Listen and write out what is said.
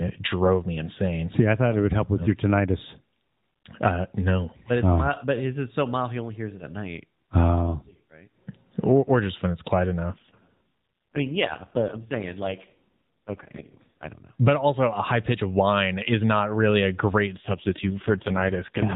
it drove me insane. See, I thought it would help with your tinnitus. Uh, no. But it's Oh. mild, but is it so mild he only hears it at night, Oh, right? Or, or just when it's quiet enough. I mean, yeah, but I'm saying like, okay, anyway, I don't know. But also, a high pitch whine is not really a great substitute for tinnitus because